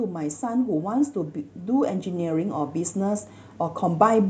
to my son who wants to be do engineering or business or combine